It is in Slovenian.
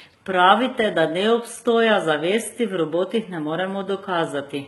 Pravite, da neobstoja zavesti v robotih ne moremo dokazati.